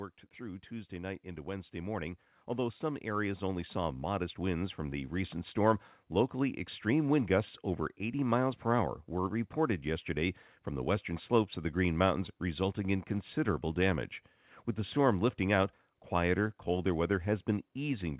worked through Tuesday night into Wednesday morning. Although some areas only saw modest winds from the recent storm, locally extreme wind gusts over 80 miles per hour were reported yesterday from the western slopes of the Green Mountains, resulting in considerable damage. With the storm lifting out, quieter, colder weather has been easing